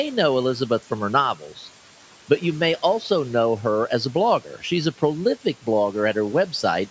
know Elizabeth from her novels, but you may also know her as a blogger. She's a prolific blogger at her website,